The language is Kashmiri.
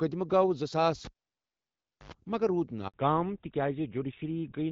مُقدمہٕ گوٚو زٕساس مگر روٗد ناکام تِکیٛازِ جیوڈِشیٚری گٔیۍ